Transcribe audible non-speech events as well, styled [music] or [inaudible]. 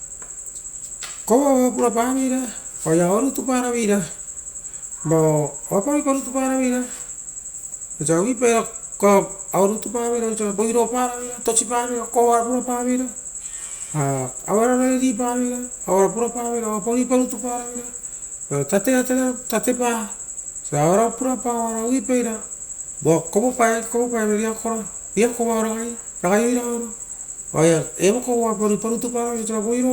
Kovoa vao oa purapaveira oa pa riipa rutu paravera, osia uvuipaira aue rutu para vera osa voiropara, tosipaveira, kovoara purapa veira [hesitation] auera voreripaveira, aura purapaveira oarapa ruipa rutu paraveira ora tateatera, tatepa ora oaravu purapa ora uvuipaira vo kovo paieve riakora oo ragai, ragai oiraro oai evo kovo aopa ruipa rutu paraveira osiora voiropara,